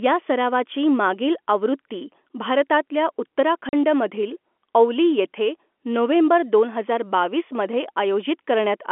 या सरावाची मागील आवृत्ती भारतातल्या उत्तराखंड मधील औली येथे नोव्हेंबर दोन हजार बावीस मध्ये आयोजित करण्यात